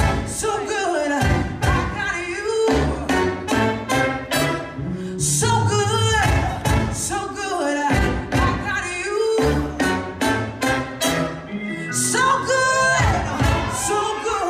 Y'all